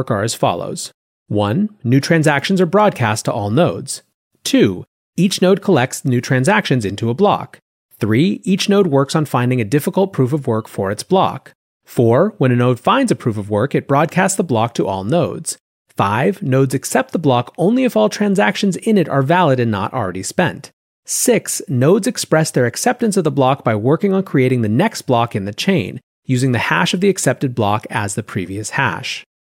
are as follows 1. New transactions are broadcast to all nodes. 2. Each node collects new transactions into a block. 3. Each node works on finding a difficult proof of work for its block. 4. When a node finds a proof of work, it broadcasts the block to all nodes. 5. Nodes accept the block only if all transactions in it are valid and not already spent. Six, nodes express their acceptance of the block by working on creating the next block in the chain, using the hash of the accepted block as the previous hash.